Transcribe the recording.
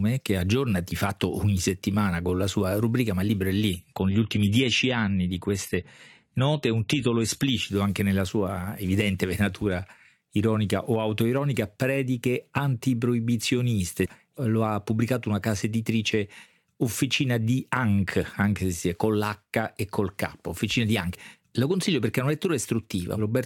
che aggiorna di fatto ogni settimana con la sua rubrica, ma il libro è lì, con gli ultimi dieci anni di queste note, un titolo esplicito anche nella sua evidente venatura ironica o autoironica, prediche antiproibizioniste. Lo ha pubblicato una casa editrice Officina di Anc, anche se sia con l'H e col K, Officina di Anc. Lo consiglio perché è una lettura istruttiva. Roberto